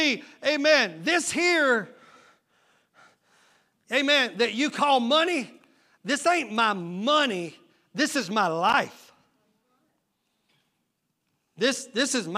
amen, this here, amen, that you call money, this ain't my money, this is my life. This, this is my